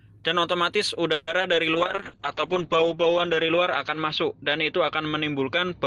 dan otomatis udara dari luar ataupun bau-bauan dari luar akan masuk dan itu akan menimbulkan